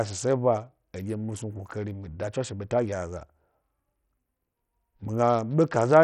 yashise ba, eɗye mi snu kukari mi da tswashe ɓeta gi aza. Mi gna be kaza